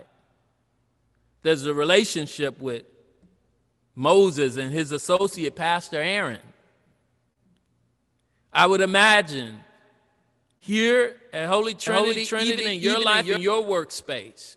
There's a relationship with Moses and his associate pastor Aaron. I would imagine here at Holy Trinity, even in your life, in your workspace,